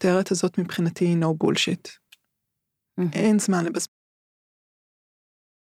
הכותרת הזאת מבחינתי היא no bullshit. אין זמן לבזבז זמן, אין